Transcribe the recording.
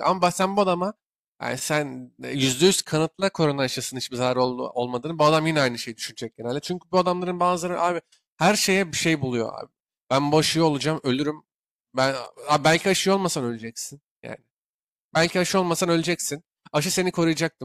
Ama bak sen bu adama yani sen e, yüzde yüz kanıtla korona aşısının hiçbir zararı ol- olmadığını. Bu adam yine aynı şeyi düşünecek genelde. Çünkü bu adamların bazıları abi her şeye bir şey buluyor abi. Ben bu aşıyı olacağım, ölürüm. Ben, abi belki aşı olmasan öleceksin. Yani Belki aşı olmasan öleceksin. Aşı seni koruyacaktı